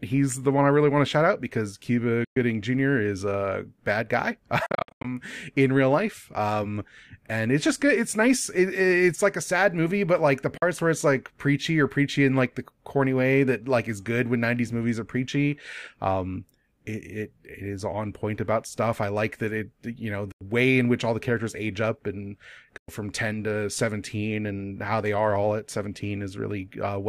He's the one I really want to shout out because Cuba Gooding Jr. is a bad guy um, in real life. Um, and it's just good. It's nice. It, it's like a sad movie, but like the parts where it's like preachy or preachy in like the corny way that like is good when 90s movies are preachy. Um, it, it, it is on point about stuff. I like that it, you know, the way in which all the characters age up and from 10 to 17 and how they are all at 17 is really uh,